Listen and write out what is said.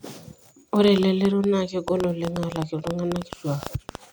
Ore elelero naa kegoli oleng aalang iltung'anak kituak.